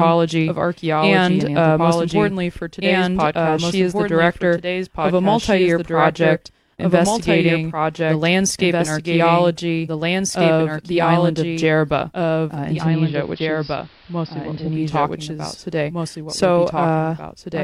of Archaeology and Anthropology. And uh, most importantly, for today's podcast, she is the director of a multi year project investigating the landscape and archaeology of the island of Jerba uh, in Tunisia, which is mostly what we'll be talking about today. So, uh,